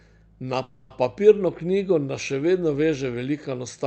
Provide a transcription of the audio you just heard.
Na papirno knjigo nas še vedno veže velika